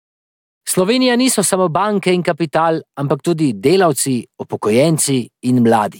Slovenija niso samo banke in kapital, ampak tudi delavci, upokojenci in mladi.